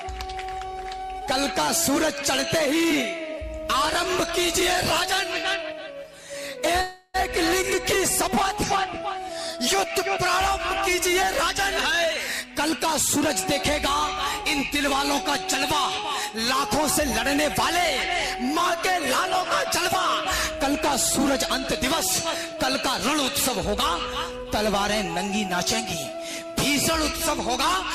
कल का सूरज चढ़ते ही आरंभ कीजिए राजन एक लिंग की शपथ युद्ध प्रारंभ कीजिए राजन है कल का सूरज देखेगा इन दिल वालों का जलवा लाखों से लड़ने वाले माँ के लालों का जलवा कल का सूरज अंत दिवस कल का रण उत्सव होगा तलवारें नंगी नाचेंगी भीषण उत्सव होगा